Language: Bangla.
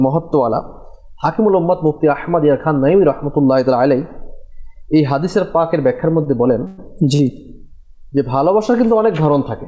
মহত্ববালা হাকিমুল উম্মদ মুফতি আহমদ ইয়ার খান নঈম রহমতুল্লাহ আলাই এই হাদিসের পাকের ব্যাখ্যার মধ্যে বলেন জি যে ভালোবাসার কিন্তু অনেক ধরন থাকে